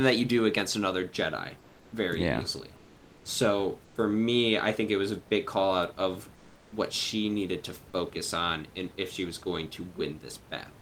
that you do against another Jedi very yeah. easily. So for me, I think it was a big call out of what she needed to focus on and if she was going to win this battle.